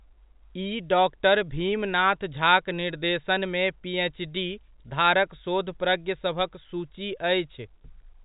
ई डॉ. भीमनाथ झाक निर्देशनमे पी.एच.डी. धारक शोधप्रज्ञसभक सूची अछि।